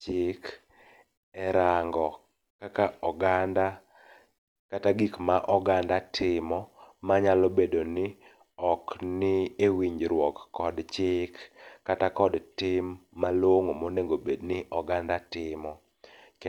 chik erango kaka oganda kata gik ma oganda timo manyalo bedo ni ok ni ewinjruok kod chik kata kod tim malong'o monego bedni oganda timo.